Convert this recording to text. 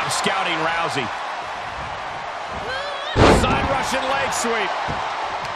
scouting Rousey. Side Russian leg sweep.